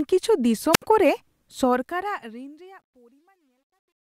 ᱠᱤᱪᱷᱩ ᱫᱤᱥᱚᱢ ᱠᱚᱨᱮ ᱥᱚᱨᱠᱟᱨᱟᱜ ᱨᱤᱱ ᱨᱮᱭᱟᱜ ᱯᱚᱨᱤᱢᱟᱱ ᱧᱮᱞ ᱠᱟᱛᱮᱧ